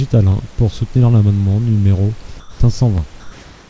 Allain, pour soutenir l’amendement numéro cinq cent vingt.